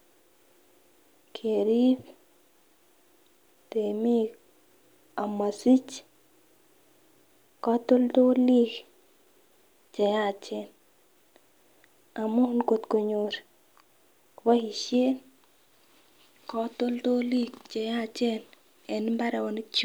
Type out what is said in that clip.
keribe temik amosich kotoldolik cheyach amun kotkonyor koboishen kotoldolik cheyach en imbarenik